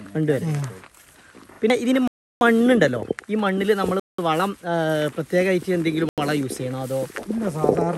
രണ്ടുപേര് പിന്നെ ഇതിന് മണ്ണുണ്ടല്ലോ ഈ മണ്ണിൽ നമ്മൾ വളം പ്രത്യേകമായിട്ട് എന്തെങ്കിലും വളം യൂസ് ചെയ്യണോ അതോ സാധാരണ